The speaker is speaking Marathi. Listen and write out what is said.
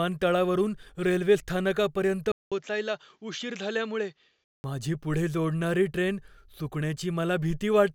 विमानतळावरून रेल्वेस्थानकापर्यंत पोहोचायला उशीर झाल्यामुळे माझी पुढे जोडणारी ट्रेन चुकण्याची मला भिती